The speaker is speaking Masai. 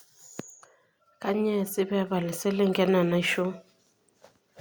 Kanyioo eeasi pee epal iselenken enaisho?